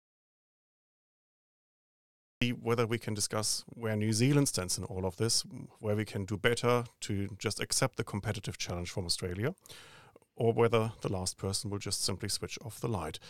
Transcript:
see whether we can discuss where New Zealand stands in all of this, where we can do better to just accept the competitive challenge from Australia, or whether the last person will just simply switch off the light.